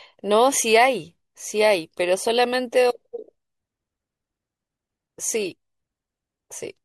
no, sí hay, sí hay, pero solamente, sí, sí,